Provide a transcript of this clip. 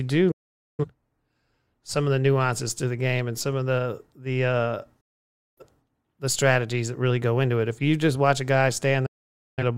do some of the nuances to the game and some of the the uh, the strategies that really go into it. If you just watch a guy stand a